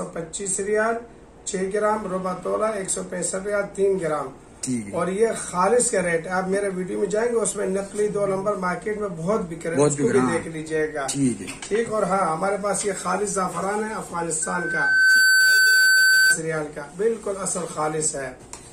सौ पच्चीस रियाल छह ग्राम रोबा तोला एक सौ पैंसठ रियाल तीन ग्राम ठीक है और ये खालिश का रेट आप मेरे वीडियो में जाएंगे उसमें नकली दो नंबर मार्केट में बहुत बिक रहे बहुत बिक देख लीजिएगा ठीक है ठीक और हाँ हमारे पास ये खालिश जाफरान है अफगानिस्तान का अच्छा। ढाई ग्राम पचास रियाल का बिल्कुल असल खालिश है